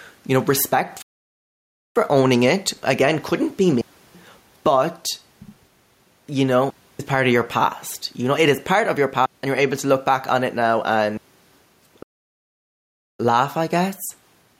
you know, respect for owning it. Again, couldn't be but you know, is part of your past. You know, it is part of your past, and you're able to look back on it now and laugh, I guess.